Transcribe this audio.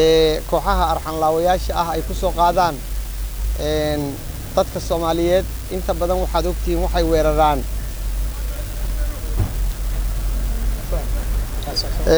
ee kooxaha arxanlaawayaasha ah ay ku soo qaadaan dadka soomaaliyeed inta badan waxaad ogtihiin waxay weeraraan